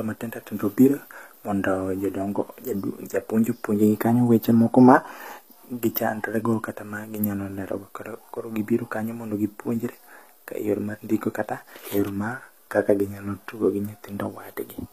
matindo tindo obiro mondo jodongo japuonj opuonj gi kanyo weche ma gichandre go kata ma ginyalo lerogo. Koro gibiro kanyo mondo gipuonjre yore mar ndiko kata yore ma ginyalo tugo gi nyithindo wadgi.